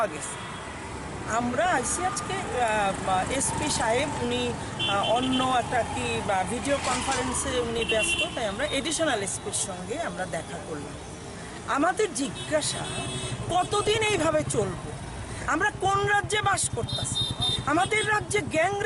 গেছে আমরা আইসি আজকে এসপি সাহেব উনি অন্য একটা কি ভিডিও কনফারেন্সে উনি ব্যস্ত তাই আমরা এডিশনাল এসপির সঙ্গে আমরা দেখা করলাম আমাদের জিজ্ঞাসা কতদিন এইভাবে চলব আমরা কোন রাজ্যে বাস করতেছি আমাদের রাজ্যে গ্যাং